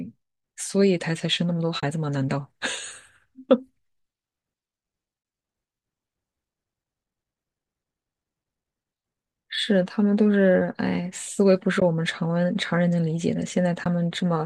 所以他才生那么多孩子吗？难道？是他们都是，哎，思维不是我们常人常人能理解的。现在他们这么